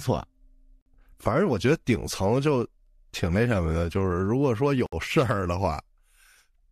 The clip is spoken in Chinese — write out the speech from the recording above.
错，反正我觉得顶层就挺那什么的，就是如果说有事儿的话，